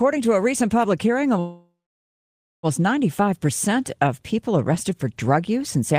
According to a recent public hearing, almost 95% of people arrested for drug use in San